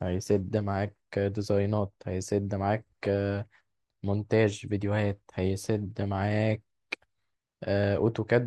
هيسد معاك آه، ديزاينات هيسد معاك آه، مونتاج فيديوهات هيسد معاك آه، اوتوكاد